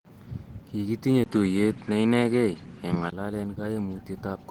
kikitinye tuiyet ne inekei keng'alalen kaimutietab